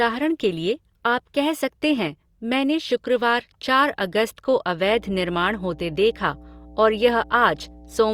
उदाहरण के लिए, आप कह सकते हैं, "मैंने शुक्रवार, चार अगस्त को अवैध निर्माण होते देखा और यह आज,